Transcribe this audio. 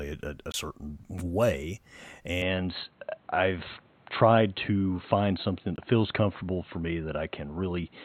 it a, a, certain way. And I've tried to find something that feels comfortable for me that I can really